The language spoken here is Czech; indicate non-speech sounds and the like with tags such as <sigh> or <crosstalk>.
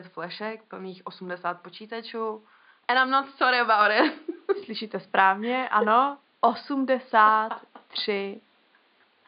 flešek, plných 80 počítačů. And I'm not sorry about it. <laughs> Slyšíte správně, ano. 83